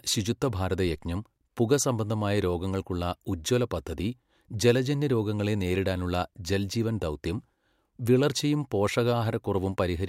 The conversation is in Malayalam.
ശുചിത്വഭാരതയജ്ഞം, പുക സംബന്ധമായ രോഗങ്ങൾക്കുള്ള ഉജ്ജ്വല പദ്ധതി, ജലജന്യ രോഗങ്ങളെ നേരിടാനുള്ള ജൽ ജീവൻ ദൗത്യം, വിളർച്ചയും പോഷകാഹാരക്കുറവും